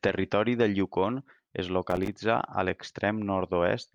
territori del Yukon es localitza a l'extrem nord-oest